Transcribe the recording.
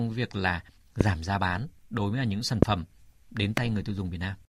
việc là giảm giá bán đối với những sản phẩm đến tay người tiêu dùng Việt Nam